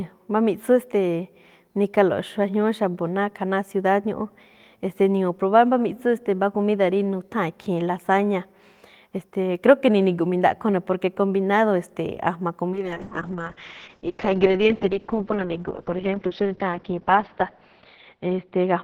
mbá miꞌtsú, es̱te̱e̱, nikalo̱ꞌ xuajñúú xa̱bo̱. Naka ná ciudad ñúꞌún. E̱ste̱e̱, ni̱ñu̱u̱ probar mbá miꞌtsú, ste̱e̱, mbá comida rí nutháa̱n khii̱n lassaña. E̱ste̱e̱, creo que ni̱ni̱gu̱ꞌ mi̱ndaꞌkho ne̱, porque combinado, e̱ste̱e̱, a̱jma̱ comida, a̱jma̱ ikhaa ingrediente rí ikhúúnꞌ phú na̱ni̱gu̱ꞌ. Por ejemplo, xóo rí nutháa̱n khii̱n pasta, e̱ste̱e̱,